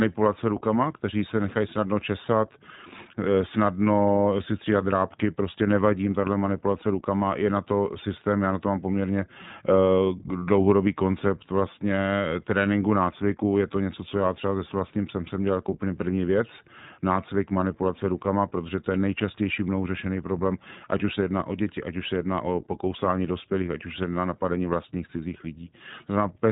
manipulace rukama, kteří se nechají snadno česat, eh, snadno si stříhat drápky prostě nevadím, tahle manipulace rukama, je na to systém, já na to mám poměrně dlouhodobý koncept vlastně tréninku nácviku, je to něco, co já třeba se vlastním psem jsem dělal jako úplně první věc, nácvik manipulace rukama, protože to je nejčastější mnou řešený problém, ať už se jedná o děti, ať už se jedná o pokousání dospělých, ať už se jedná napadení vlastních cizích lidí. To znamená pes,